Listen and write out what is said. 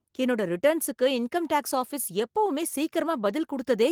என்னோட ரிட்டர்ன்ஸுக்கு income tax office எப்போவுமே சீக்கிரமா பதில் குடுத்ததே